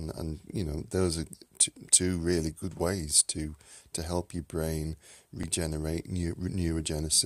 and you know those are t- two really good ways to to help your brain regenerate new neurogenesis